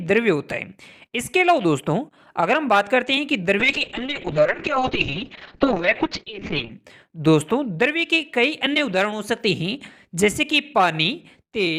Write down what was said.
द्रव्य होता है इसके अलावा दोस्तों अगर हम बात करते हैं कि द्रव्य के अन्य उदाहरण क्या होते हैं तो वह कुछ ऐसे हैं दोस्तों द्रव्य के कई अन्य उदाहरण हो सकते हैं जैसे कि पानी तेल